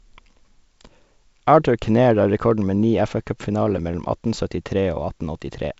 Arthur Kinnaird har rekorden med ni FA-cupfinaler mellom 1873 og 1883.